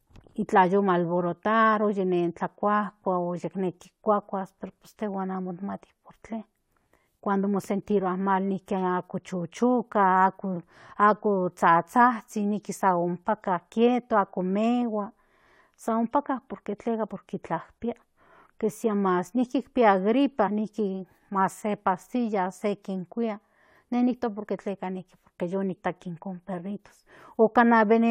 itlan yo molborotaro nijki mojtlakuajkua o yupek neki tlakuajkua poe que intejan amo mati cuando mo sentirua mal nijki amo chochoka ako sazhazhi nijki san paka kieto ako mehua san omapa por que tleka itlan kipia que ósea nijki kipia gripa nijki ki mas se pastilla se kinkuia ne niktua por que yeeka yu nikijta ikon perritos o panua den